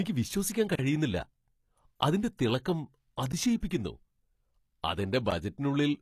എനിക്ക് വിശ്വസിക്കാൻ കഴിയുന്നില്ല! അതിന്റെ തിളക്കം അതിശയിപ്പിക്കുന്നു , അത് എന്റെ ബജറ്റിനുള്ളിൽ